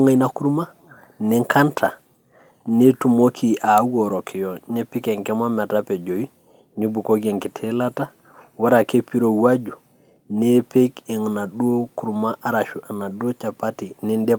ina kurma ninganda, nitumoki ayau orokio nipik enkima metapejoyu, nibukoki enkiti ilata, ore ake pirowuaju nipik ena duo kurma ashu enaduo shapati nindipa